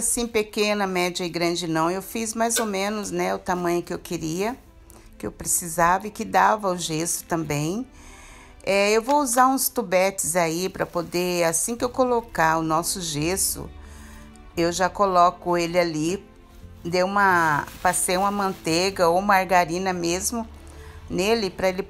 assim pequena, média e grande não. Eu fiz mais ou menos, né, o tamanho que eu queria, que eu precisava e que dava o gesso também. É, eu vou usar uns tubetes aí para poder, assim que eu colocar o nosso gesso, eu já coloco ele ali. deu uma, passei uma manteiga ou margarina mesmo nele para ele